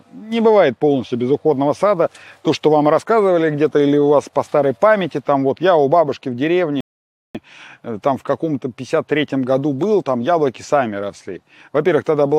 Не бывает полностью безуходного сада. То, что вам рассказывали где-то или у вас по старой памяти, там вот я у бабушки в деревне, э, там в каком-то 53-м году был, там яблоки сами росли. Во-первых, тогда была